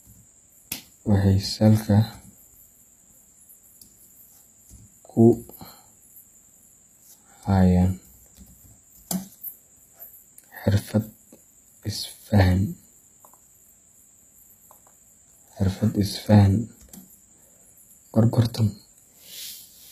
ku hayaan xirfad is fahan, gorgortan,